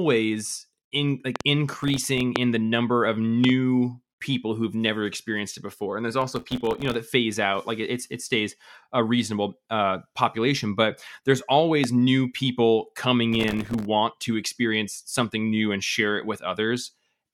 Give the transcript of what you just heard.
always in like increasing in the number of new people who've never experienced it before and there's also people you know that phase out like it, it's it stays a reasonable uh, population but there's always new people coming in who want to experience something new and share it with others